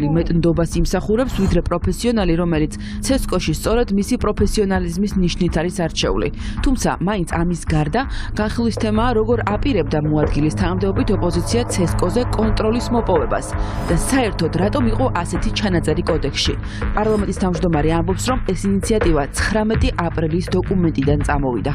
მეტნდობას იმსახურებს, ვიდრე პროფესიონალი, რომელიც ცესკოში სწორედ მისი პროფესიონალიზმის ნიშნით არის არჩეული. თუმცა, მაინც ამის გარდა, განხილვის თემაა, როგორ აპირებდა მოადგილის თანამდებობით ოპოზიცია ცესკოზე კონტროლის მოპოვებას და საერთოდ რატომ იყო ასეთი ჩანაწერი კოდექსში. პარლამენტის თავმჯდომარე ამბობს, რომ ეს ინიციატივა 19 აპრილის დოკუმენტიდან წამოვიდა.